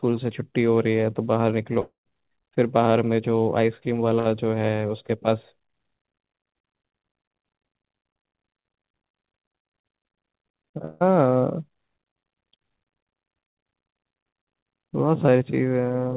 school से छुट्टी हो रही है तो बाहर निकलो फिर बाहर में जो आइसक्रीम वाला जो है उसके पास हाँ बहुत सारी चीज़ें हैं